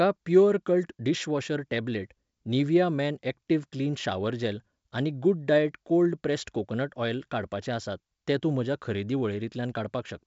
प्युअरकल्ट dishwasher tablet, Nivea men active clean shower gel आनी good diet cold pressed coconut oil काडपाचे आसात, ते तूं म्हज्या खरेदी वळेरेंतल्यान काडपाक शकता?